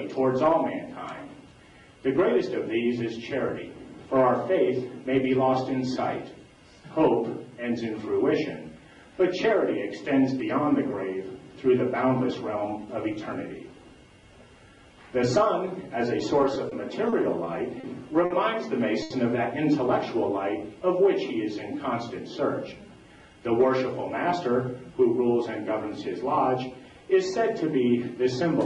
towards all mankind. The greatest of these is charity, for our faith may be lost in sight. Hope ends in fruition, but charity extends beyond the grave through the boundless realm of eternity. The sun, as a source of material light, reminds the mason of that intellectual light of which he is in constant search. The worshipful master, who rules and governs his lodge, is said to be the symbol